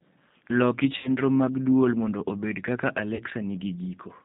Loki chenro mag dwol mondo obed kaka alexa nigi giko